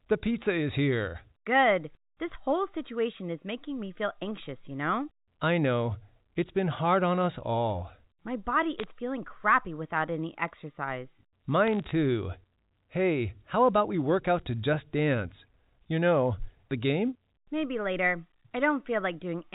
The pizza is here. Good. This whole situation is making me feel anxious, you know? I know. It's been hard on us all. My body is feeling crappy without any exercise. Mine too. Hey, how about we work out to Just Dance? You know, the game? Maybe later. I don't feel like doing